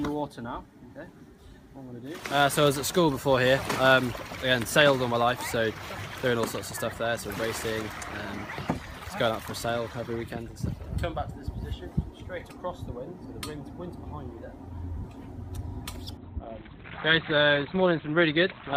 the water now, okay? What i gonna do. Uh, so I was at school before here, um, again, sailed all my life, so doing all sorts of stuff there, so racing, um, just going out for a sail every weekend and stuff. Come back to this position, straight across the wind, so the wind's, wind's behind you there. Okay, so uh, this morning's been really good.